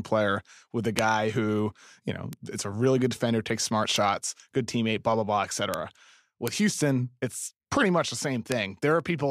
player with a guy who, you know, it's a really good defender, takes smart shots, good teammate, blah, blah, blah, etc. With Houston, it's pretty much the same thing. There are people